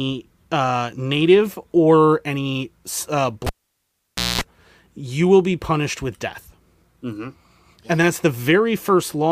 uh, native or any uh, black you will be punished with death. Mm-hmm and that's the very first law